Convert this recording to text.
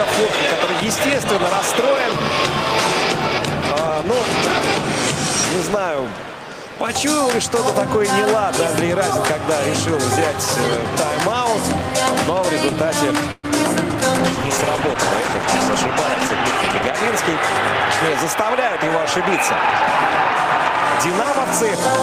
Фурка, естественно, расстроен. А, ну, не знаю, почуял что-то такое неладное Андрей Разин, когда решил взять э, тайм-аут, но в результате не сработало. Это здесь ошибается Дмитрий Беговинский, точнее, заставляют его ошибиться. Динамовцы